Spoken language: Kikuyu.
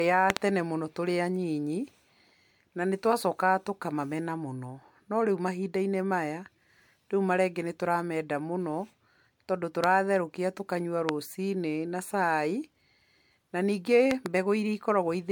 tene mũno tũrĩ anini, nanĩtwacokaga tũkamamena mũno. No rĩu mahinda-inĩ maya, rĩu marenge nĩtũramenda mũno, tondũ tũratherũkia tũkanyua rũci-inĩ na cai. Na ningĩ mbegũ iria ikoragwo ci